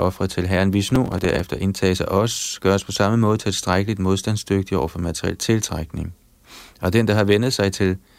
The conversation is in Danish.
offret til Herren Vishnu, og derefter indtages af os, gøres på samme måde tilstrækkeligt modstandsdygtig over for materiel tiltrækning. Og den, der har vendet sig til